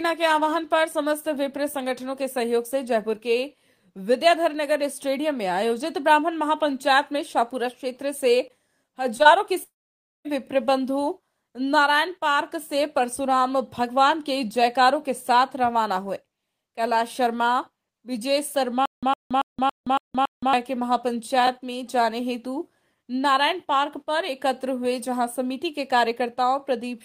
के आह्वान पर समस्त विप्र संगठनों के सहयोग से जयपुर के विद्याधर नगर स्टेडियम में आयोजित ब्राह्मण महापंचायत में शाहपुरा क्षेत्र से हजारों की विप्र बंधु नारायण पार्क से परशुराम भगवान के जयकारों के साथ रवाना हुए कैलाश शर्मा विजय शर्मा बताया कि महापंचायत में जाने हेतु नारायण पार्क पर एकत्र हुए जहां समिति के कार्यकर्ताओं प्रदीप